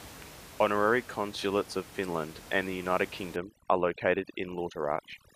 Honorary consulates of Finland, and the United Kingdom are located in Lauterach.